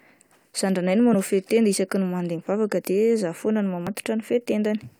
zandrinay no manao fehy tenda isaky ny mandeha mivavaka de zah foana no mamatotra ny fehy tendany.